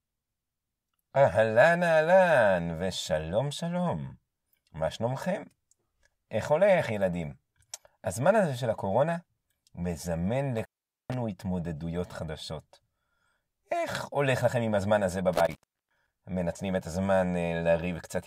אהלן אהלן, ושלום שלום. מה שלומכם? איך הולך, ילדים? הזמן הזה של הקורונה מזמן התמודדויות חדשות. איך הולך לכם עם הזמן הזה מנצלים את הזמן אה, לריב קצת